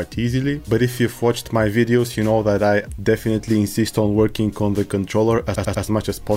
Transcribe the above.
quite easily. But if you've watched my videos you know that I definitely insist on working on the controller as much as